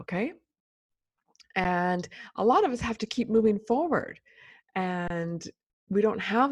okay? And a lot of us have to keep moving forward. And we don't have